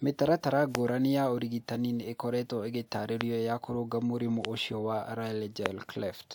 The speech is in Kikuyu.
Mĩtaratara ngũrani ya ũrigitani nĩ ĩkoretwo ĩgĩtaarĩrio ya kũrũnga mũrimũ ũcio wa laryngeal cleft..